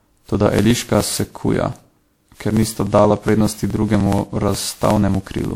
Toda Eliška se kuja, ker nista dala prednosti drugemu razstavnemu krilu.